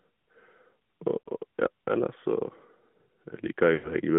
Og, ja, eller så liker henge